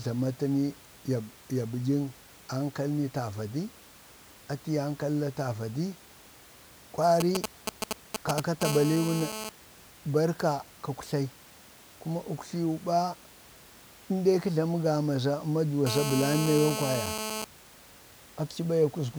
jlama təni ya ya bəɗyəg ankal ni ta vadi, atiyii ankal-la ta vadi, kwari kaka ta balil-wun barkak-kuktlal kuma uktlii wi ɓa ən dee ka jlamə gama zaa maduwa za blama yoo kwaya akci ɓa ya